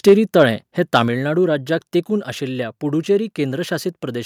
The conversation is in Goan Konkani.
आवस्टेरी तळें हें तमिळनाडू राज्याक तेंकून आशिल्या पुडुचेरी केंद्रशासीत